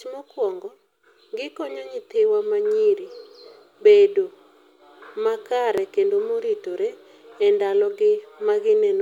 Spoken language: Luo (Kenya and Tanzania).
mokwongo, gikonyo nyithiwa manyiri bedo makare kendo moritore e ndalogi magineno